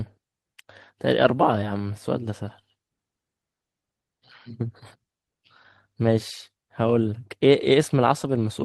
تقريبا أربعة يا عم السؤال ده سهل ماشي هقولك ايه ايه اسم العصب المسؤول